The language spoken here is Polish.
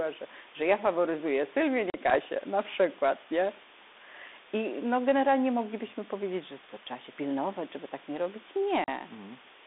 że, że ja faworyzuję Sylwię, nie Kasię, na przykład, nie? I no, generalnie moglibyśmy powiedzieć, że to trzeba się pilnować, żeby tak nie robić. Nie. Mhm.